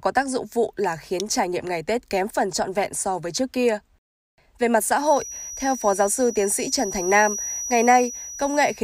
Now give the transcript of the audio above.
có tác dụng phụ là khiến trải nghiệm ngày Tết kém phần trọn vẹn so với trước kia. Về mặt xã hội, theo Phó Giáo sư Tiến sĩ Trần Thành Nam, ngày nay, công nghệ khiến